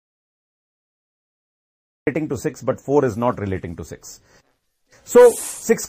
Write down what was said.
relating to 6, but 4 is not relating to 6. So 6